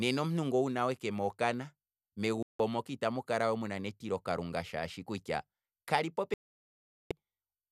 nena omuntu ngu wuna weke mookana megumbo moka itamu kala muna netilo kalunga shaashi kutya, kali popepi